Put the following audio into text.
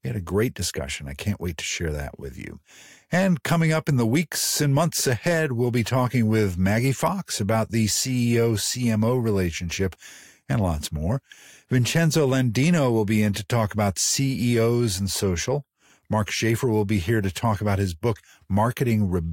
We had a great discussion. I can't wait to share that with you. And coming up in the weeks and months ahead, we'll be talking with Maggie Fox about the CEO CMO relationship and lots more. Vincenzo Landino will be in to talk about CEOs and social. Mark Schaefer will be here to talk about his book, Marketing